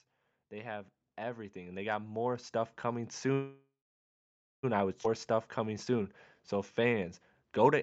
they have everything, and they got more stuff coming soon. I was just more stuff coming soon. So fans, go to